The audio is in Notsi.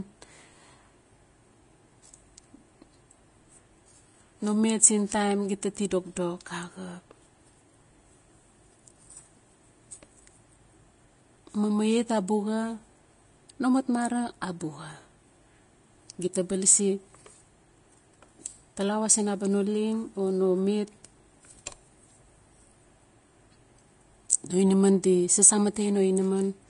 no met sin no taim gita ti dokdok axap mamaxet a buxa no mat mara a buxa gita ba lasi talawa sin abala no lengo o ino met o inaman di sas amante no inaman